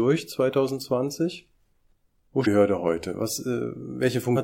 durch 2020. Wo Behörde heute? Was, äh, welche hat